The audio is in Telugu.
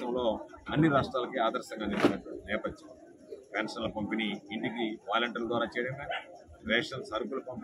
అన్ని రాష్ట్రాలకి ఆదర్శంగా నిలిచినటువంటి నేపథ్యం పెన్షన్ల పంపిణీ ఇంటికి వాలంటీర్ల ద్వారా చేయడం కానీ రేషన్ సరుకులు పంపిణీ